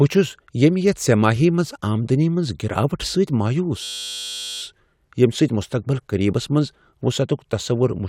چُھس ییمہِ یتھ سہ ماہی منٛز آمدنی منٛز گراوٹ سۭتۍ مایوس، ییمہ سۭتۍ مستقبل قریبس منز وسعتک تصوُر